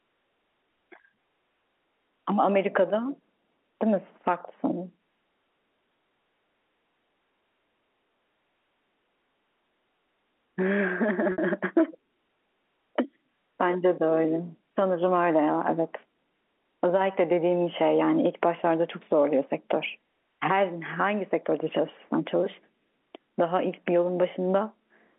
Ama Amerika'da değil mi? Farklı sanırım. Bence de öyle. Sanırım öyle ya evet. Özellikle dediğim şey yani ilk başlarda çok zorluyor sektör. Her hangi sektörde çalışırsan çalış daha ilk bir yolun başında